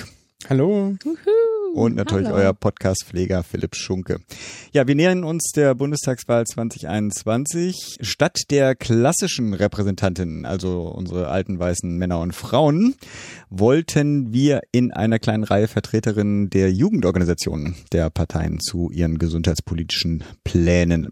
Hallo. Juhu und natürlich hallo. euer Podcast-Pfleger Philipp Schunke. Ja, wir nähern uns der Bundestagswahl 2021. Statt der klassischen Repräsentantinnen, also unsere alten weißen Männer und Frauen, wollten wir in einer kleinen Reihe Vertreterinnen der Jugendorganisationen der Parteien zu ihren gesundheitspolitischen Plänen